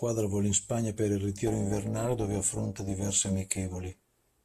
squadra vola in Spagna per il ritiro invernale dove affronta diverse amichevoli.